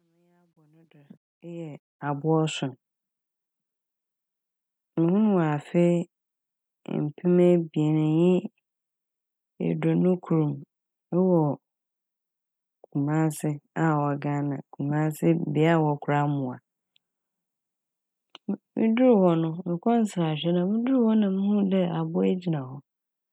a m'enyi abɔ no do eyɛ abowa ɔson. Muhuu wɔ afe mpem ebien enye eduonu kor m' ewɔ Kumase a ɔwɔ Ghana. Kumase bea a wɔkora mbowa a mudur hɔ no mokɔɔ nserahwɛ na mudur hɔ no na muhuu dɛ abowa yi gyina hɔ